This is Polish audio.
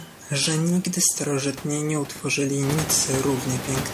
że nigdy starożytni nie utworzyli nic równie pięknego."